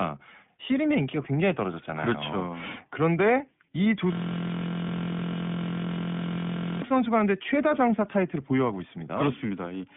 씨름의 인기가 굉장히 떨어졌잖아요. 그렇죠. 그런데 이두 선수 가운데 최다 장사 타이틀을 보유하고 있습니다. 그렇습니다. 이